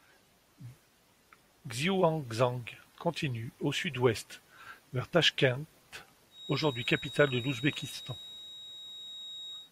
Xuanzang continue au sud-ouest vers Tachkent, aujourd'hui capitale de l'Ouzbékistan.